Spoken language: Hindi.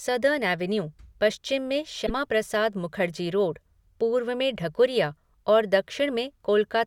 सदर्न एवेन्यू, पश्चिम में श्यामाप्रसाद मुखर्जी रोड, पूर्व में ढकुरिया और दक्षिण में कोलकाता